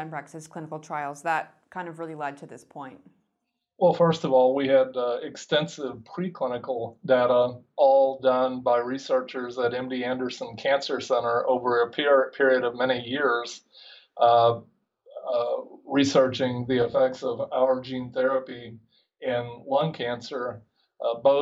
Genprex's clinical trials that kind of really led to this point? Well, first of all, we had uh, extensive preclinical data, all done by researchers at MD Anderson Cancer Center over a per- period of many years, uh, uh, researching the effects of our gene therapy in lung cancer uh, both